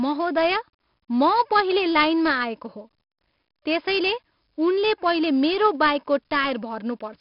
महोदया, म पहिले लाइनमा आएको हो, त्यसैले उनले पहिले मेरो बाइकको टायर भर्नुपर्छ।